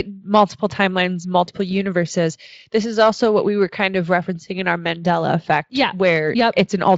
multiple timelines, multiple universes, this is also what we were kind of referencing in our Mandela effect, yeah. where yep. it's an